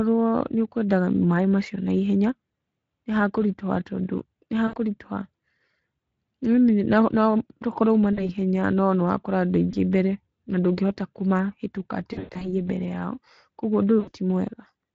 nĩ ũkwendaga maĩ macio naihenya, nĩ hakũritũha tondũ, nĩ hakũritũha ĩni na tokorwo uuma ihenya no nĩ wakora andũ aingĩ mbere, na ndũngĩhota kũmahĩtũka atĩ ũtahie mbere yao. Kũguo ũndũ ti mwega.